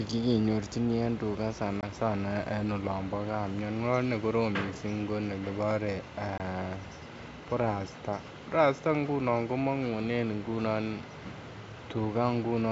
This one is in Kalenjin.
che kenyorjingee en tuga sana sana en olombo gaa miondo ne korom missing ko nekibore burasta, burasta ngunon komongunen ngunon tuga ngunon